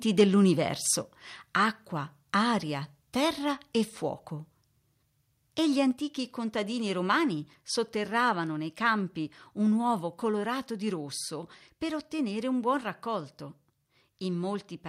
dell'universo acqua, aria, terra e fuoco e gli antichi contadini romani sotterravano nei campi un uovo colorato di rosso per ottenere un buon raccolto. In molti